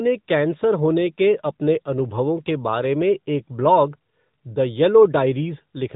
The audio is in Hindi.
कैंसर होने के अपने अनुभवों के बारे में एक ब्लॉग द येलो डायरीज़